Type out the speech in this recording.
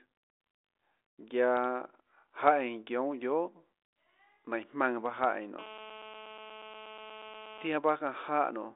tsøã guiaâ jáhã eínã guionhâ guiohà nainhå jmaønã jáhã eínã nonê zianã paâ janã jáhã nionê